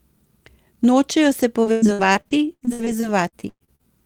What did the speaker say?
Nočejo se povezovati, zavezovati.